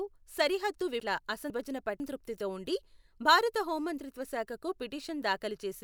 సరిహద్దు విభజన పట్ల అసంతృప్తితో ఉండి, భారత హోంమంత్రిత్వ శాఖకు పిటిషన్ దాఖలు చేసింది.